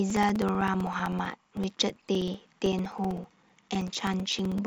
Isadhora Mohamed Richard Tay Tian Hoe and Chan Chin